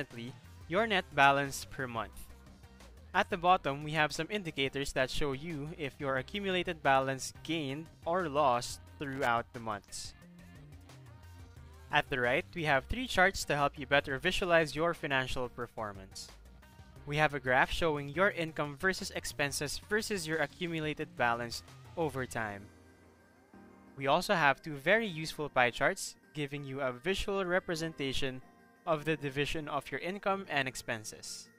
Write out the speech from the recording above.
your net balance per month. At the bottom, we have some indicators that show you if your accumulated balance gained or lost throughout the months. At the right, we have three charts to help you better visualize your financial performance. We have a graph showing your income versus expenses versus your accumulated balance over time. We also have two very useful pie charts giving you a visual representation of the division of your income and expenses.